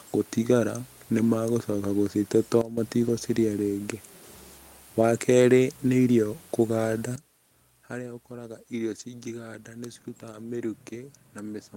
gũtigara, nĩmegũcoka gũcite tondũ matigũcirĩa rĩngĩ. Wa keri nĩ irio kũganda, harĩa ũkoraga ĩrio cingĩganda nĩcirutaga mĩrukĩ na mĩcamo